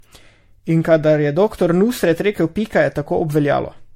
In kadar je doktor Nusret rekel pika, je tako obveljalo.